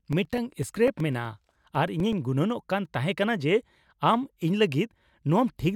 ᱢᱤᱫᱴᱟᱝ ᱥᱠᱨᱮᱯ ᱢᱮᱱᱟᱜᱼᱟ, ᱟᱨ ᱤᱧᱤᱧ ᱜᱩᱱᱟᱹᱱᱚᱜ ᱠᱟᱱ ᱛᱟᱸᱦᱮ ᱠᱟᱱᱟ ᱡᱮ ᱟᱢ ᱤᱧ ᱞᱟᱹᱜᱤᱫ ᱱᱚᱶᱟᱢ ᱴᱷᱤᱠ